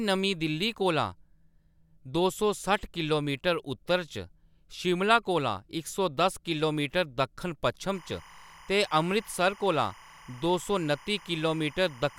नमीं दिल्ली कोला दो सौ सट्ठ किलोमीटर उत्तर च, शिमला कोला इक सौ दस किलोमीटर दक्खन-पच्छम च ते अमृतसर कोला दो सौ नत्ती किलोमीदर